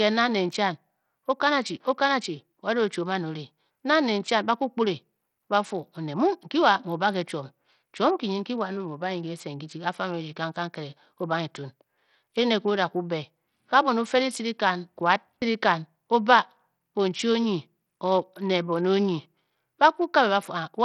nnan ne nchan, o- kan achi, o-kan achi wada o chi o man o e- ri. nnan ne nchan ba kwu Ekpire ba fu oned mun nki wa mu o ba ke chiom, chwon nki nyin nki wan mun mu o baa kese nki jyi, kafa kibam e jyi o banghe e tuun, ene nke o da kwu be ka buon o fe ditci dyikan wo a a tce ke dikan o ba bonchi onyi or ne bone onyi ba kwu kabeba fu haa,